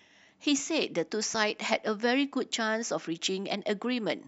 he said the two side had a very good chance of reaching an agreement